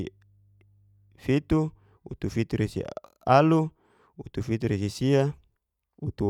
utufituresialu, utufituresisia.